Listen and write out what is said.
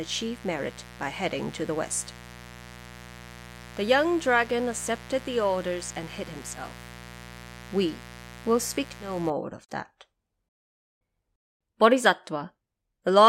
achieve merit by heading to the west. The young dragon accepted the orders and hid himself. We will speak no more of that. Bodhisattva, along